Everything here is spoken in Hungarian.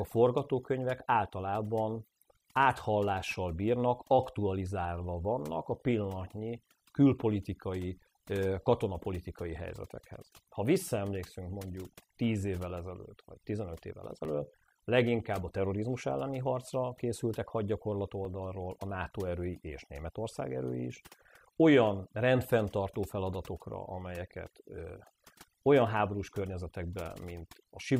a forgatókönyvek általában áthallással bírnak, aktualizálva vannak a pillanatnyi külpolitikai, katonapolitikai helyzetekhez. Ha visszaemlékszünk mondjuk 10 évvel ezelőtt, vagy 15 évvel ezelőtt, leginkább a terrorizmus elleni harcra készültek hadgyakorlat oldalról a NATO erői és Németország erői is, olyan rendfenntartó feladatokra, amelyeket ö, olyan háborús környezetekben, mint a